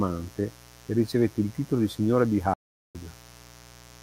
amante e ricevette il titolo di Signora di Harburg.